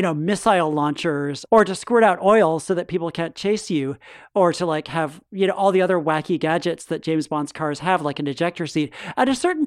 know, missile launchers or to squirt out oil so that people can't chase you or to, like, have, you know, all the other wacky gadgets that James Bond's cars have, like an ejector seat. At a certain